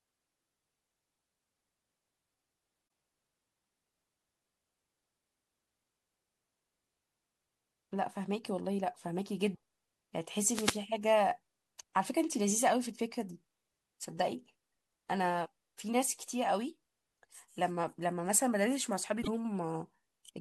لا فهماكي والله لا فهماكي جدا يعني تحسي ان في حاجة على فكرة انت لذيذة قوي في الفكرة دي تصدقي انا في ناس كتير قوي لما لما مثلا بدردش مع اصحابي لهم آه، يا